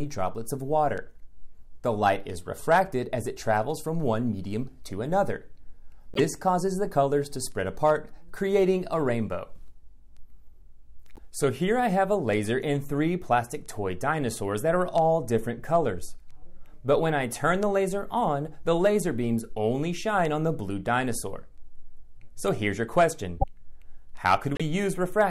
droplets of water. The light is refracted as it travels from one medium to another. This causes the colors to spread apart, creating a rainbow. So here I have a laser and three plastic toy dinosaurs that are all different colors. But when I turn the laser on, the laser beams only shine on the blue dinosaur. So here's your question. How could use refraction